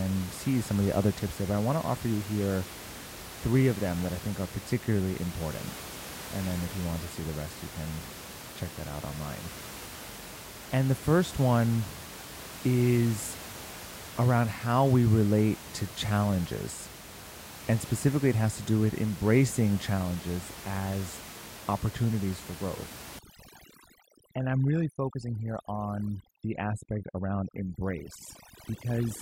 can see some of the other tips there. But I want to offer you here three of them that I think are particularly important. And then if you want to see the rest, you can check that out online. And the first one is around how we relate to challenges. And specifically, it has to do with embracing challenges as opportunities for growth. And I'm really focusing here on the aspect around embrace because